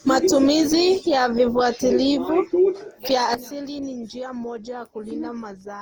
Matumizi ya viuatilifu vya asili ni njia moja ya kulinda mazao.